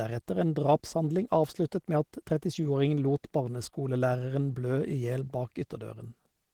Deretter en drapshandling, avsluttet med at 37-åringen lot barneskolelæreren blø i hjel bak ytterdøren.